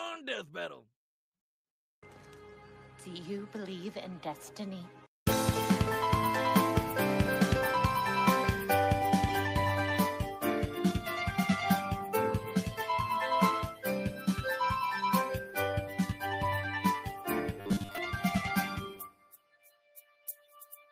on Death Battle. Do you believe in destiny?